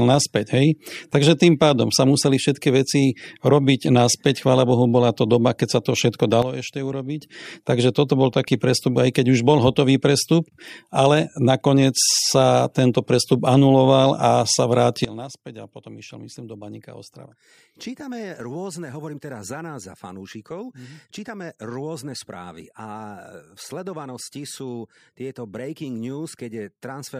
naspäť. Hej? Takže tým pádom sa museli všetky veci robiť naspäť. Chvála Bohu, bola to doba, keď sa to všetko dalo ešte urobiť. Takže toto bol taký prestup, aj keď už bol hotový prestup, ale nakoniec sa tento prestup anuloval a sa vrátil naspäť a potom išiel, myslím, do banika Ostrava. Čítame rôzne, hovorím teraz za nás, za fanúšikov, mm-hmm. čítame rôzne správy a v sledovanosti sú tieto breaking news, keď je transfer